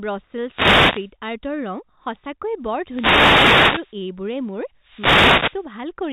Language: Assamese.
ব্ৰছেলছৰ ষ্ট্ৰীট আৰ্টৰ ৰং সঁচাকৈয়ে বৰ ধুনীয়া আৰু এইবোৰে মোৰ মেজাজটো ভাল কৰি